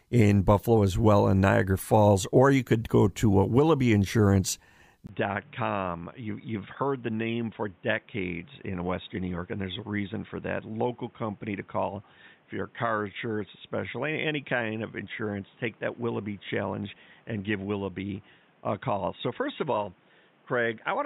in Buffalo as well and Niagara Falls, or you could go to uh, WilloughbyInsurance.com. You, you've heard the name for decades in Western New York, and there's a reason for that. Local company to call for your car insurance, especially any kind of insurance. Take that Willoughby challenge and give Willoughby a call. So, first of all, Craig, I want